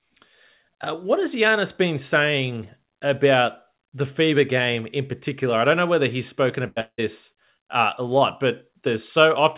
Uh, what has Giannis been saying about the FIBA game in particular? I don't know whether he's spoken about this uh, a lot, but there's so often,